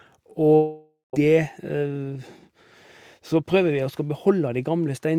Og det så prøver vi og skal beholde de gamle